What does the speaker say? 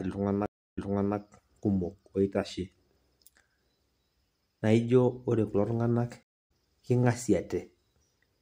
iltung'anak oitashe. Naijo ore kulo tung'anak, king'asiate,